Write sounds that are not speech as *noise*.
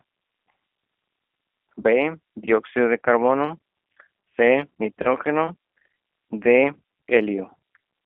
B, dióxido de carbono. C, nitrógeno. D, helio. *laughs*